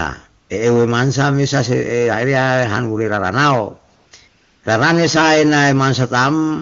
eeu tumansa me sa se aeriyae hanu urimano, rarane sae nae mansa tam,